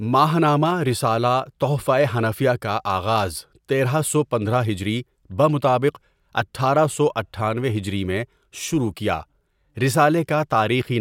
ماہنامہ رسالہ تحفۂ حنفیہ کا آغاز تیرہ سو پندرہ ہجری بمطابق اٹھارہ سو اٹھانوے ہجری میں شروع کیا رسالے کا تاریخی